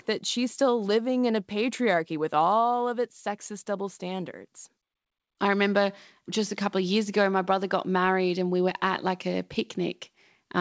that she's still living in a patriarchy with all of its sexist double standards. I remember just a couple of years ago, my brother got married and we were at like a picnic